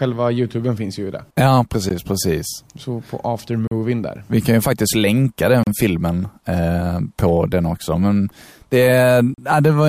själva YouTuben finns ju det. Ja, precis, precis. Så på aftermovin där. Vi kan ju faktiskt länka den filmen eh, på den också. Men det, ja, det var